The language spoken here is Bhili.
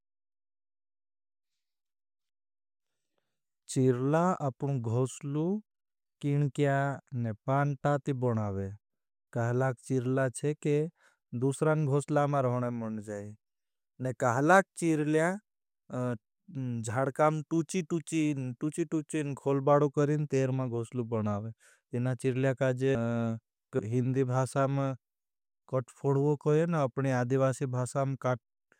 चिरला अपनू घोसलू किन किया ने पांटा ती बनावे। कहलाग चिरला छे के दूसरान घोसला मा रहने मन जाए। ने कहलाग चिरलया जढडकाम टूची टूची न खोलबाड़ो करें तेर मा घोसलू बनावे। आपका अदिवासी भासाम